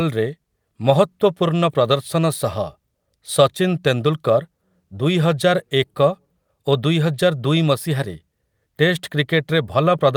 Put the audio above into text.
ବଲ୍‌ରେ ମହତ୍ତ୍ୱପୂର୍ଣ୍ଣ ପ୍ରଦର୍ଶନ ସହ ସଚିନ୍ ତେନ୍ଦୁଲକର୍ ଦୁଇହଜାରଏକ ଓ ଦୁଇହଜାରଦୁଇ ମସିହାରେ ଟେଷ୍ଟ୍ କ୍ରିକେଟ୍‌ରେ ଭଲ